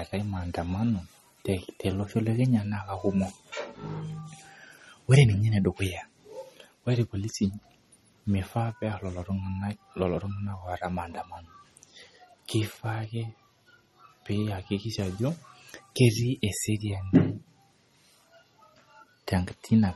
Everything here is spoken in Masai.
eetae maandamano tolosho le kenya naa kakumok ore ninye enedukuya ore irpolisi mifaa pearr lelo tung'ana lelo tung'ana oota maandamano kifaa ake piyakikisha ajo ketii eseriani tenkata tina